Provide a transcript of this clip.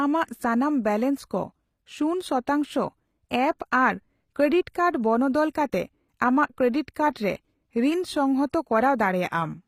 ᱟᱢᱟᱜ ᱥᱟᱱᱟᱢ ᱵᱮᱞᱮᱱᱥ ᱠᱚ ᱥᱩᱱ ᱥᱚᱛᱟᱝᱥᱚ ᱮ ᱹ ᱯᱹᱟᱨ ᱠᱮᱨᱮᱰᱤᱴ ᱠᱟᱨᱰᱨᱮ ᱵᱚᱱᱚᱫᱚᱞ ᱠᱟᱛᱮ ᱟᱢᱟᱜ ᱠᱮᱨᱮᱰᱤᱴ ᱠᱟᱨᱰ ᱨᱮ ᱨᱤᱱ ᱥᱚᱝᱦᱚᱛ ᱠᱚᱨᱟᱣ ᱫᱟᱲᱮᱭᱟᱢ ᱾